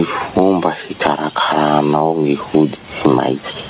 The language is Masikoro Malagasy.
fomba hikarakaranao gny hoditsy maiky?